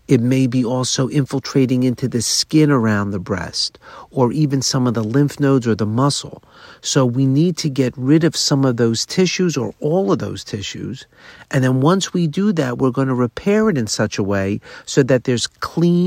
It may be also infiltrating into the skin around the breast or even some of the lymph nodes or the muscle. So we need to get rid of some of those tissues or all of those tissues. And then once we do that, we're going to repair it in such a way so that there's clean,